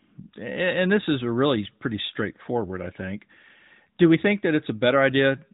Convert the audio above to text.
and, and this is a really pretty straightforward. I think. Do we think that it's a better idea